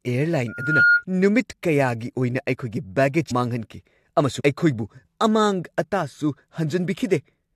airline ꯑꯗꯨꯅ ꯅꯨꯃꯤꯠ ꯀꯌꯥꯒꯤ ꯑꯣꯏꯅ ꯑꯩꯈꯣꯏꯒꯤ ꯕꯦꯒꯦꯖ ꯃꯥꯡꯍꯟꯈꯤ ꯑꯃꯁꯨꯡ ꯑꯩꯈꯣꯏꯕꯨ ꯑꯃꯥꯡ-ꯑꯇꯥꯁꯨ ꯍꯟꯖꯟꯕꯤꯈꯤꯗꯦ,